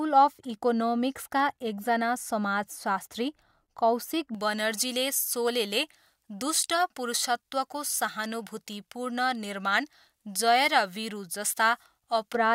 of इकोनोमिक्सका एकजना समाजशास्त्री कौशिक बनर्जीले सोलेले 'दुष्ट' पुरुषत्वको सहानुभूतिपूर्ण निर्माण जय र वीरु जस्ता